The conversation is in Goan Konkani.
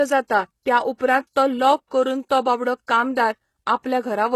जाता त्या उपरांत तो लॉक करून तो बाबडो कामदार आपल्या घरा